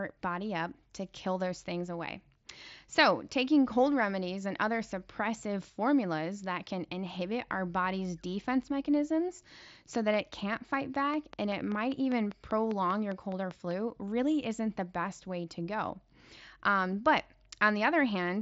body up to kill those things away. So, taking cold remedies and other suppressive formulas that can inhibit our body's defense mechanisms so that it can't fight back and it might even prolong your cold or flu really isn't the best way to go. Um, but on the other hand,